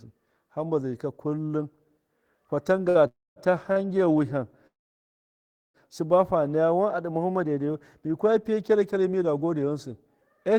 hamba zai jika kullum fatan ga ta hange wiham sɨba fa naya wan a ɗɨmahu ma dai daiyu mi kwa piya kyara kyara rai mida gode ghɨnsɨ e